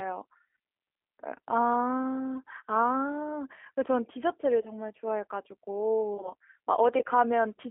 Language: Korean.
아, 아, 그 전 디저트를 정말 좋아해가지고, 막 어디 가면